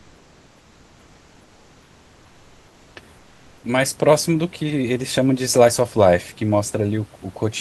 mais próximo do que eles chamam de slice of life, que mostra ali o, o